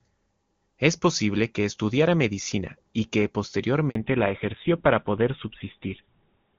Es posible que estudiara medicina y que posteriormente la ejerció para poder subsistir.